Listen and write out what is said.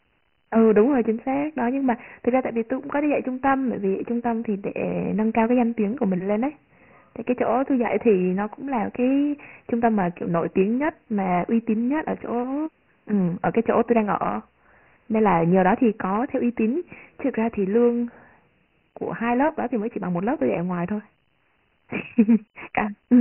Ừ đúng rồi, chính xác. Đó nhưng mà thực ra tại vì tôi cũng có đi dạy trung tâm, bởi vì dạy trung tâm thì để nâng cao cái danh tiếng của mình lên đấy. Thì cái chỗ tôi dạy thì nó cũng là cái trung tâm mà kiểu nổi tiếng nhất mà uy tín nhất ở chỗ ừ, ở cái chỗ tôi đang ở. Nên là nhờ đó thì có theo uy tín. Chứ Thực ra thì lương của hai lớp đó thì mới chỉ bằng một lớp tôi dạy ở ngoài thôi. Cả. Ừ.